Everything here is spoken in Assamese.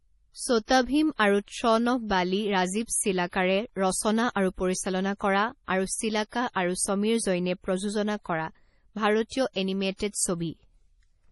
ছোটা ভীম আৰু থ্ৰ'ন অৱ বালি ৰাজীৱ চিলাকাৰে ৰচনা আৰু পৰিচালনা কৰা আৰু চিলাকা আৰু সমীৰ জৈনে প্ৰযোজনা কৰা ভাৰতীয় এনিমেটেড ছবি।